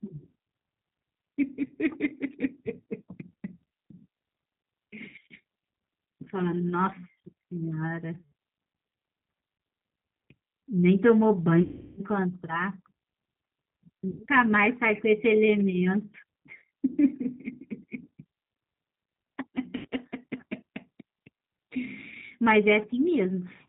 Fala, nossa senhora, nem tomou banho encontrar. Nunca mais sai com esse elemento. Mas é assim mesmo.